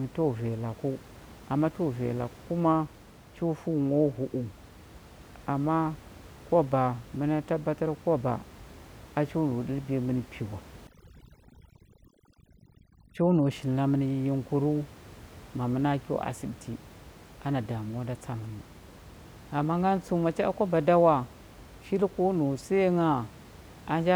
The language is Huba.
tluwa vanya laku ama təwa vanya laku kuma ho fəu mo hu u ama kwaba məna tabbatar kwaba a cho nau ɗulbiya mə pi wa cho nau shili na mən yiyingkuru ma məna kyo asiɓiti ana damuwa nda tsa mən ama ngan tsəu macha kwaba da wa ma shilika səya ngha ma a nja